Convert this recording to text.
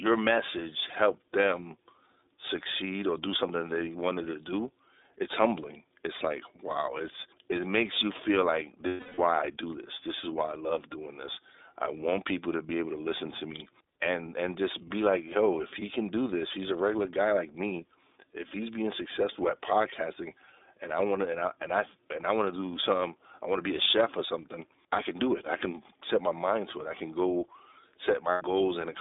your message helped them succeed or do something they wanted to do, it's humbling. It's like, wow, it's it makes you feel like this why I do this. This is why I love doing this. I want people to be able to listen to me and and just be like, yo, if he can do this, he's a regular guy like me. If he's being successful at podcasting, and I want to and I and I and I want to do something, I want to be a chef or something. I can do it. I can set my mind to it. I can go set my goals and